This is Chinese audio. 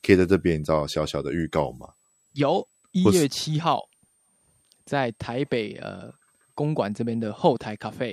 可以在这边找小小的预告吗？有一月七号，在台北呃公馆这边的后台咖啡，